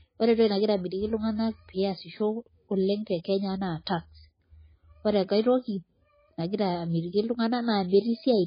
nagira amitiki iltunganak pee eesisho te Kenya naa naa tax ore enkae toki nagira amitiki iltunganak naa metii isiaitin